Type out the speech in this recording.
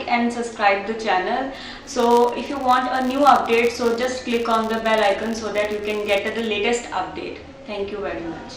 and subscribe the channel. So if you want a new update so just click on the bell icon so that you can get the latest update. Thank you very much.